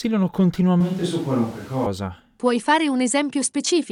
assilano continuamente su qualunque cosa. Puoi fare un esempio specifico?